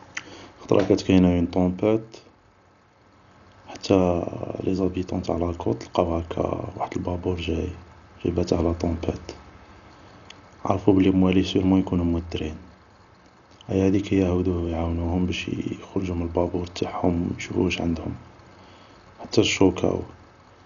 خطرا كانت كاينة اون طومبات، حتى لي زابيتون تاع لا كوط لقاو هاكا واحد البابور جاي, جايباته لا طومبات, عارفو بلي ماليه سيرمون يكونو مودرين ، ايا هاديك هيا ، هودو يعاونوهم باش يخرجو من البابور تاعهم و يشوفو واش عندهم ، حتى شوكاو